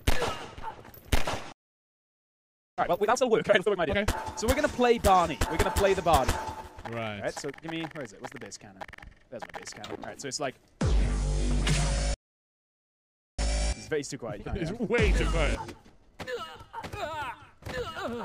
All right, well, we, that'll still work. All right, it'll still work my idea. Okay. So we're going to play Barney. We're going to play the Barney. Right. All right, so give me, where is it? What's the bass cannon? There's my bass cannon. All right, so it's like... It's, too quiet. You it's way too quiet. I